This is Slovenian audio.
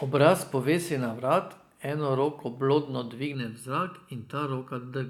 Obraz povesi na vrat, eno roko blodno dvigne v zrak in ta roka